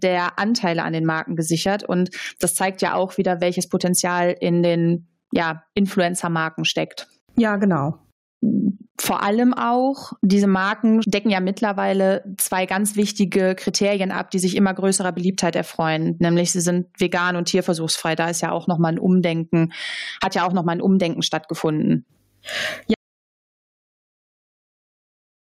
der Anteile an den Marken gesichert. Und das zeigt ja auch wieder, welches Potenzial in den ja, Influencer-Marken steckt. Ja, genau. Vor allem auch, diese Marken decken ja mittlerweile zwei ganz wichtige Kriterien ab, die sich immer größerer Beliebtheit erfreuen. Nämlich sie sind vegan und tierversuchsfrei. Da ist ja auch nochmal ein Umdenken, hat ja auch nochmal ein Umdenken stattgefunden. Ja, Bio,